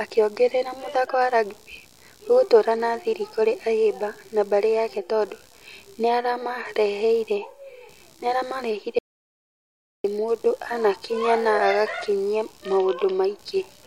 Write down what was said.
Akĩongerera mũthako wa rugby ũgũtũra na thirĩ kũrĩ ayimba na mbarĩ yake tũndũ nĩaramarehire mũndũ anakinya na agakinyia maundũ maingĩ.